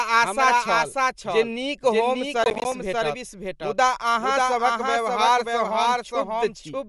हमरा आशा छल जे नीक होम सर्विस भेटत, मुदा अहाँ सभक व्यवहारसँ हम क्षुब्ध छी।